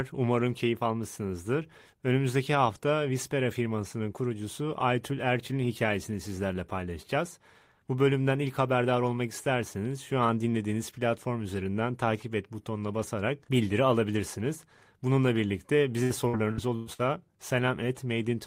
Umarım keyif almışsınızdır. Önümüzdeki hafta Vispera firmasının kurucusu Aytül Erçin'in hikayesini sizlerle paylaşacağız. Bu bölümden ilk haberdar olmak isterseniz şu an dinlediğiniz platform üzerinden takip et butonuna basarak bildiri alabilirsiniz. Bununla birlikte bize sorularınız olursa selam et